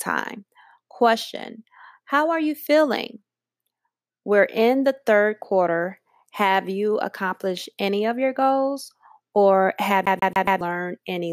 time. Question How are you feeling? We're in the third quarter. Have you accomplished any of your goals? or have learned any